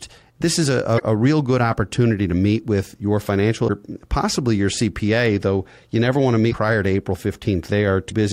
this is a, a, real good opportunity to meet with your financial possibly your CPA, though you never want to meet prior to April 15th. They are too busy